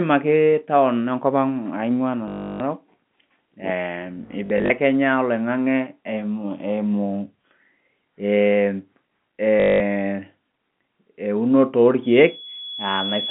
Maimaki taon enkop ang aing'ua nanu Narok, ibelekenya oloing'ang'e eimu eunoto orkeek,